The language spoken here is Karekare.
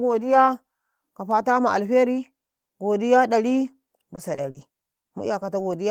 godiya ka fata ma alferi godiya ɗari bisa ɗari mu'yakata godiya